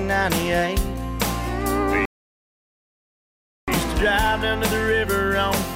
98. We used to drive down to the river on